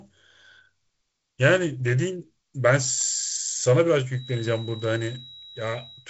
yani dediğin ben sana biraz yükleneceğim burada hani ya